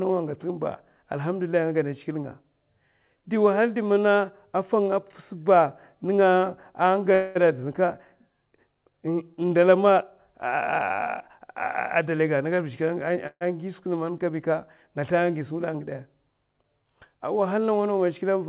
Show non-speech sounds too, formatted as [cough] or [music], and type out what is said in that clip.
nwa angatska ka ba alhamdullilah aka gadana a zhigilè, man a fi nga a [hesitation] indala ma a dalaga nè ba nènga a gi skwi, nga zlaha agi skwi nga anga dè? Wahal nawa nawa man zhigilè a